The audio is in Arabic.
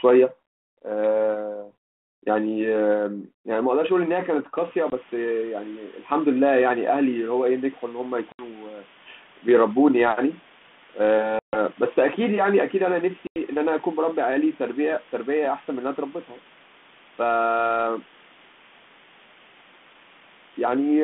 شوية يعني آم، يعني ما اقدرش اقول ان هي كانت قاسيه بس آه، يعني الحمد لله يعني اهلي اللي هو ايه نجحوا ان هم يكونوا آه، بيربوني يعني آه، بس اكيد يعني اكيد انا نفسي ان انا اكون بربي عيالي تربيه تربيه احسن من اللي انا اتربيتها ف يعني